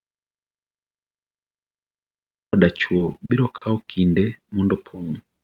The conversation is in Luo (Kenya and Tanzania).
pogruok koda chuo biro kao kinde mondo opong'.